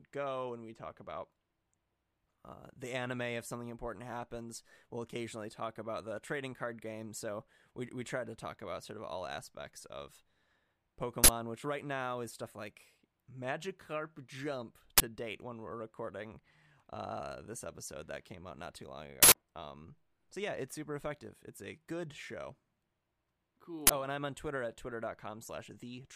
Go and we talk about uh, the anime if something important happens. We'll occasionally talk about the trading card game. So we, we try to talk about sort of all aspects of Pokemon, which right now is stuff like Magikarp Jump to date when we're recording uh, this episode that came out not too long ago. Um, so yeah, it's super effective. It's a good show. Cool. Oh, and I'm on Twitter at twitter.com slash the